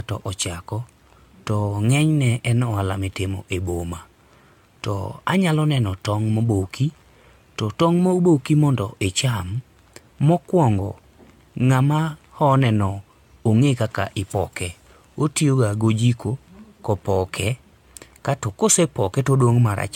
ng'ato ochako, to ng'eny ne en ohala mitimo e boma. To anyalo neno tong' moboki, to tong' moboki mondo icham, mokuongo, ng'ama honeno ong'e kaka ipoke. Otiyoga gi ojiko kopoke kato ka osepoke to odong' marachar,